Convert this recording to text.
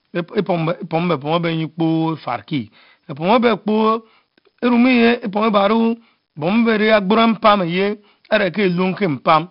epomu beh pom eben yie kpor Efarrki. Bom ebeh kpo, em erumence epom et ebarki ave bet ne aboro empan eyich are kie hanki mpam